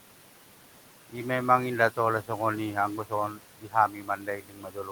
i memang inda tola songoni anggo songon dihami mandailing jolo